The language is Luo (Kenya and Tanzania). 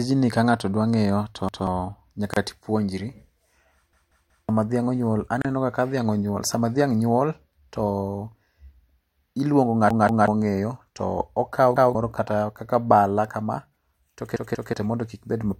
Tijni ka ng'ato dwa ng'eyo to nyaka tipuonjri. Koro sama dhiang' onyuol, aneno ga ka dhiang' onyuol, sama dhiang' nyuol toh, iluongo ng'at moro mo ng'eyo, okawo gimoro kaka bala kama, to oketo elwete mondo kik bed